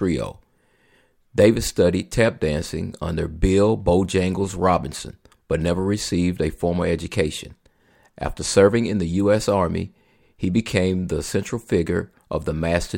Trio. Davis studied tap dancing under Bill Bojangles Robinson, but never received a formal education. After serving in the U.S. Army, he became the central figure of the Mastin